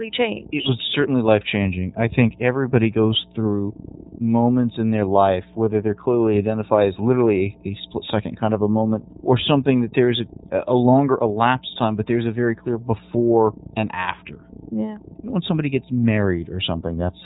changed. It was certainly life changing. I think everybody goes through moments in their life, whether they're clearly identified as literally a, a, split second kind of a moment or something that there's a, a longer elapsed time, but there's a very clear before and after. Yeah. You know, when somebody gets married or something, that's